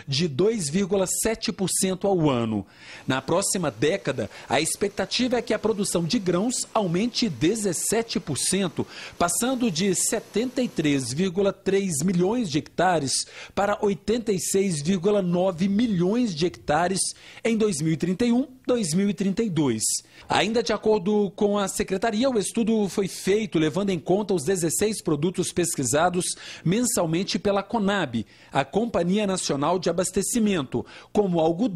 de 2,7% ao ano. Na próxima década, a expectativa é que a produção de grãos aumente 17%, passando de 73,3 milhões de hectares para 80 76,9 milhões de hectares em 2031-2032. Ainda de acordo com a secretaria, o estudo foi feito levando em conta os 16 produtos pesquisados mensalmente pela Conab, a Companhia Nacional de Abastecimento, como algodão,